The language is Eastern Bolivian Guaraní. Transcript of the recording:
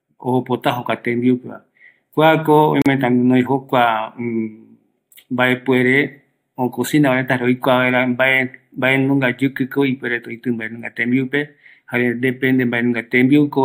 ojopota jokua tembiupeva, kuako oimeta guinoi jokua ocosina vaera jare oikua vaera jare oikua vaera mbae mbaenunga yukiko ipuereta oiti mbaenunga tembiupe jare depende mbaenunga tembiukova